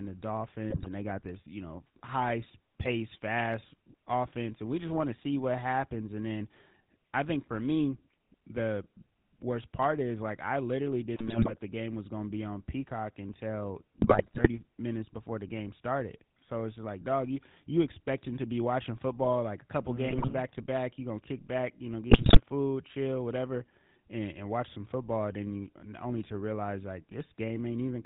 the Dolphins, and they got this you know high pace, fast offense, and we just want to see what happens. And then I think for me, the worst part is like I literally didn't know that the game was going to be on Peacock until like 30 minutes before the game started. So it's just like, dog, you you expecting to be watching football like a couple mm-hmm. games back to back. You gonna kick back, you know, get you some food, chill, whatever, and, and watch some football. Then you only to realize like this game ain't even